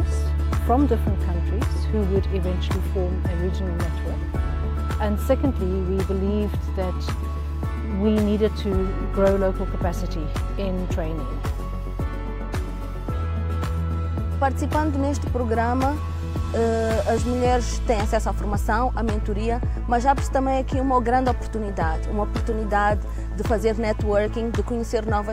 from different countries who would eventually form a regional network. And secondly, we believed that we needed to grow local capacity in training. Participando neste programa, eh, as mulheres têm acesso à formação, à mentoria, mas abre-se também aqui uma grande oportunidade, uma oportunidade de fazer networking, de conhecer novas